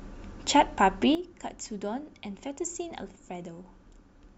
Chaat Papri Katsudon and Fettuccine Alfredo